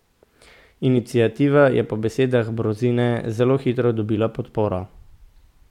Iniciativa je po besedah Brozine zelo hitro dobila podporo.